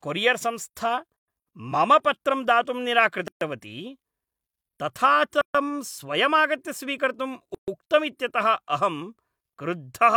courier संस्था मम पत्रं दातुं निराकृतवती तथा तं स्वयमागत्य स्वीकर्तुं उक्तमित्यतः अहं क्रुद्धः